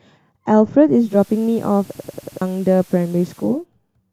Alferd is dropping me off Zhangde Primary School